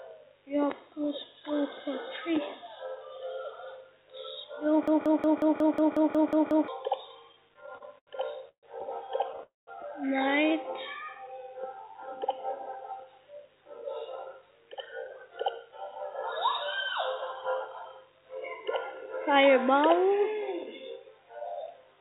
spoil for trees. Go